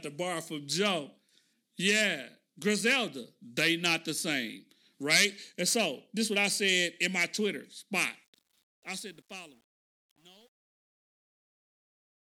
to borrow from Joe. Yeah, Griselda, they not the same, right? And so this is what I said in my Twitter spot. I said the following. Nope. Punch,